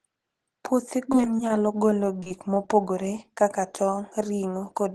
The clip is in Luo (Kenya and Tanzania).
puothe gwen nyalo golo gikmopgore kaka tong, ringo